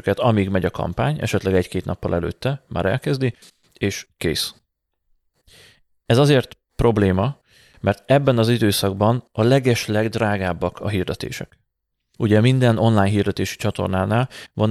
amíg megy a kampány, esetleg egy-két nappal előtte már elkezdi, és kész. Ez azért probléma, mert ebben az időszakban a leges legdrágábbak a hirdetések. Ugye minden online hirdetési csatornánál van